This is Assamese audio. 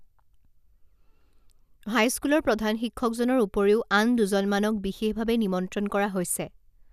হাইস্কুলৰ প্ৰধান শিক্ষকজনৰ উপৰিও আন দুজনমানক বিশেষভাৱে নিমন্ত্ৰণ কৰা হৈছে